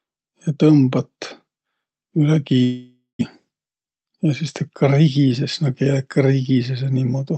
ja tõmbat üle kiili. Ja sis tä krigises, naaq keeleq krigiseseq niimuudu.